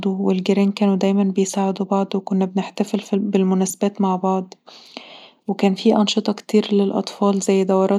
بعضه. الجيران كانوا دايمًا يساعدوا بعض، وكنا بتحتفل بالمناسبات مع بعض وكان فيه أنشطة كتير للأطفال، زي دورات